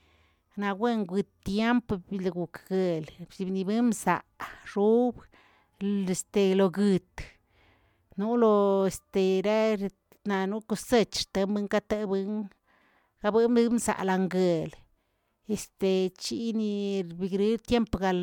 naꞌ wen gutiemp bil gok guel wen bzaa, xob este loguitə no lo este ranaꞌ nocosech tem gatewingə awebig zalangueꞌ, este chini gril tiempo